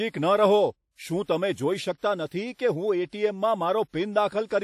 નજીક ન રહો! શું તમે જોઈ શકતા નથી કે હું એટીએમમાં મારો પીન દાખલ કરી